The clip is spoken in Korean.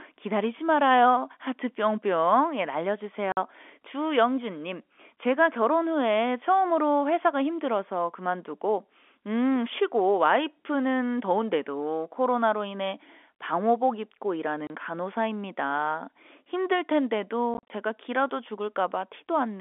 기다리지 말아요. 하트 뿅뿅 예, 날려주세요. 주영준님, 제가 결혼 후에 처음으로 회사가 힘들어서 그만두고 음, 쉬고 와이프는 더운데도 코로나로 인해 방호복 입고 일하는 간호사입니다. 힘들 텐데도 제가 기라도 죽을까봐 티도 안